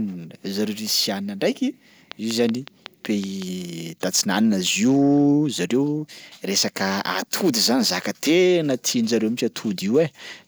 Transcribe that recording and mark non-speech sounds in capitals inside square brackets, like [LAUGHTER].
zareo rosianina ndraiky io zany pays [HESITATION] tantsinanana zio, [NOISE] zareo resaka atody zany zaka tena tian-jareo mihitsy atody io ai,